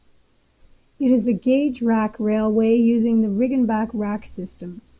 It is a gauge rack railway using the Riggenbach rack system.